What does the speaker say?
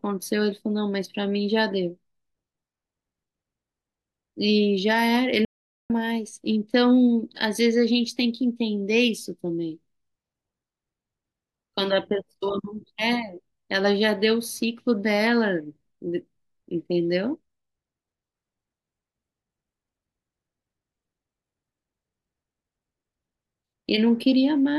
aconteceu. Ele falou, não, mas pra mim já deu. E já era, ele mais. Então, às vezes a gente tem que entender isso também. Quando a pessoa não quer, ela já deu o ciclo dela, de- entendeu? E não queria mais,